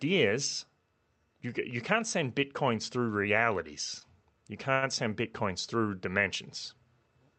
ideas, you you can't send bitcoins through realities. You can't send bitcoins through dimensions